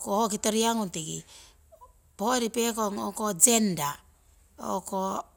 kitoriyagung hoyori pekong gender